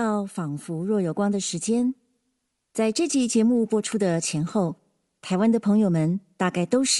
到仿佛若有光的时间。在这集节目播出的前后，台湾的朋友们大概都